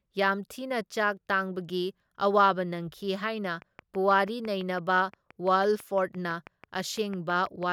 ꯌꯥꯝ ꯊꯤꯅ ꯆꯥꯛ ꯇꯥꯡꯕꯒꯤ ꯑꯋꯥꯕ ꯅꯪꯈꯤ ꯍꯥꯏꯅ ꯄꯨꯋꯥꯔꯤ ꯅꯩꯅꯕ ꯋꯥꯜꯐꯣꯔꯗꯅ ꯑꯁꯦꯡꯕ